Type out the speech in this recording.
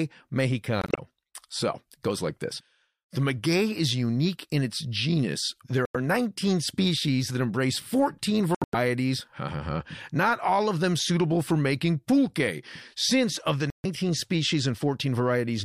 Mexicano. So it goes like this. The maguey is unique in its genus. There are 19 species that embrace 14 varieties, not all of them suitable for making pulque. Since of the 19 species and 14 varieties